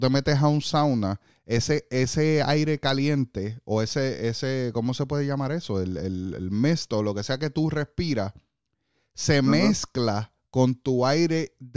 te metes a un sauna, ese, ese aire caliente o ese, ese, ¿cómo se puede llamar eso? El, mesto, lo que sea que tú respiras, se mezcla con tu aire de